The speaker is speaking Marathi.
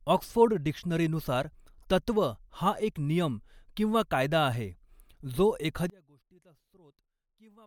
ऑक्सफोर्ड डिक्शनरीनुसार तत्त्व हा एक नियम किंवा कायदा आहे जो एखाद्या गोष्टीचा स्त्रोत किंवा